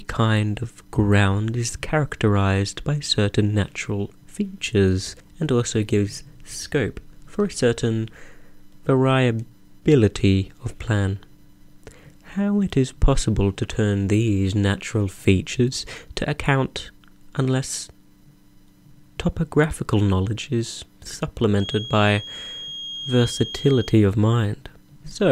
kind of ground is characterized by certain natural features and also gives scope for a certain variability of plan how it is possible to turn these natural features to account unless topographical knowledge is supplemented by versatility of mind. So,